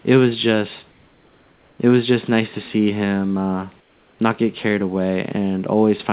it was just, it was just nice to see him. Uh, not get carried away, and always find